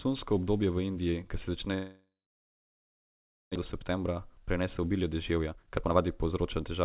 Monsunsko obdobje v Indiji, ki se začne do septembra, prinese obilje deževja, kar po navadi povzroča